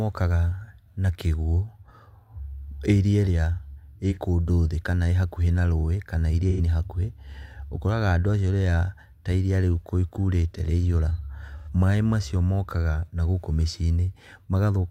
mokaga na kĩguo area ĩrĩa ĩĩ kũndũ thĩ kana ĩĩ hakuhĩ na rũĩ kana iriainĩ hakuhĩ. Ũkoraga andũ acio rĩrĩa ta iria rĩu kurĩte nĩ rĩaihũra maaĩ macio mokaga na gũkũ maciĩ-inĩ magathũkangia